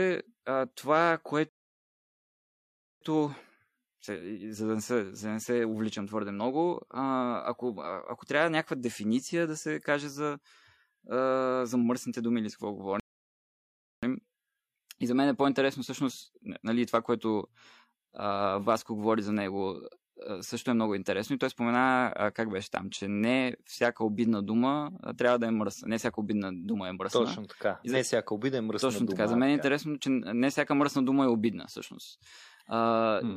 а, това, което за да не се, за да не се увличам твърде много, а, ако, а, ако трябва някаква дефиниция да се каже за, а, за мръсните думи или с какво говорим, и за мен е по-интересно всъщност нали, това, което а, Васко говори за него, също е много интересно и той спомена а, как беше там, че не всяка обидна дума а, трябва да е мръсна. Не всяка обидна дума е мръсна. Точно така. И за... Не всяка обида е мръсна Точно дума. така. За мен е интересно, че не всяка мръсна дума е обидна, всъщност. А,